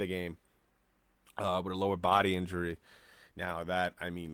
the game uh, with a lower body injury. Now that I mean,